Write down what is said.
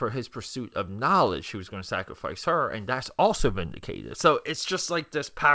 for his pursuit of knowledge he was going to sacrifice her and that's also vindicated so it's just like this power